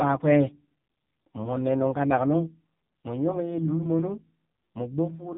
ɓakwee moo nee nunka nak nu, moo yong yee lulmoo nu moo gbomfuu